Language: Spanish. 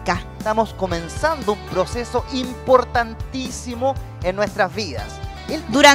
Estamos comenzando un proceso importantísimo en nuestras vidas durante